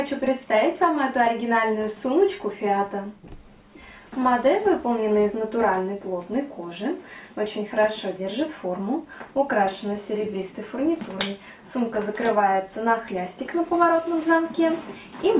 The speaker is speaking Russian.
хочу представить вам эту оригинальную сумочку Фиата. Модель выполнена из натуральной плотной кожи, очень хорошо держит форму, украшена серебристой фурнитурой. Сумка закрывается на хлястик на поворотном замке и